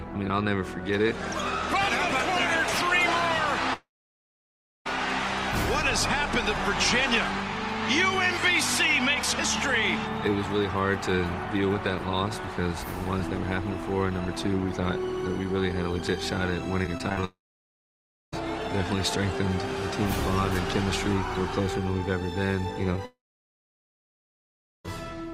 I mean, I'll never forget it. Front corner, three more What has happened to Virginia? UMBC makes history. It was really hard to deal with that loss because number one, it's never happened before, and number two, we thought that we really had a legit shot at winning a title definitely strengthened the team's bond and chemistry. We're closer than we've ever been. You know,